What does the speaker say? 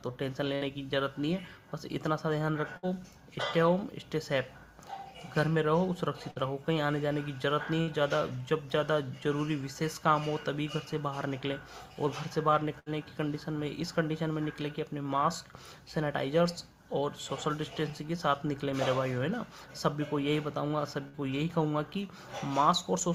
तो टेंशन लेने की ज़रूरत नहीं है बस इतना सा ध्यान रखो स्टे होम स्टे सेफ घर में रहो सुरक्षित रहो कहीं आने जाने की ज़रूरत नहीं है ज़्यादा जब ज़्यादा ज़रूरी विशेष काम हो तभी घर से बाहर निकलें और घर से बाहर निकलने की कंडीशन में इस कंडीशन में निकले कि अपने मास्क सैनिटाइजर्स और सोशल डिस्टेंसिंग के साथ निकले मेरे भाई है ना सभी को यही बताऊंगा सभी को यही कहूँगा कि मास्क और